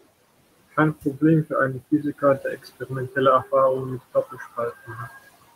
Kein Problem für einen Physiker, der experimentelle Erfahrung mit Doppelspalten hat.